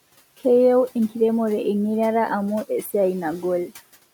Keyieu enkiremore engiriata amuu esiai nagol